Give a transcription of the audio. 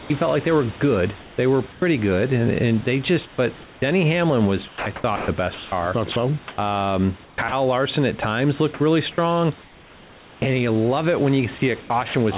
he felt like they were good. They were pretty good, and, and they just. But Denny Hamlin was, I thought, the best car. I thought so. Um, Kyle Larson at times looked really strong, and you love it when you see a caution with